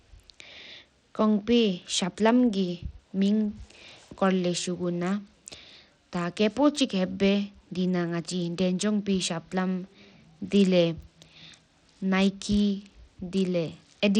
ཤབས་གླམ་གི་ མིང། གི་ སྐོར་ལས་ཤུ་གུ་ན་ ཐ་ཀེ་པོ་ ཅི་ ཧེབ་པཻ་ ཐ་དེ་ན་ ང་གཅིག་ དེ་བཞོན་པི་ ཤབས་གླམ་ དེ་ལེ་ ནི་ཀེ་,